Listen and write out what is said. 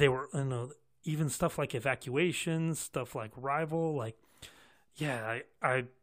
were, you know, even stuff like evacuation, stuff like rival, like yeah, I I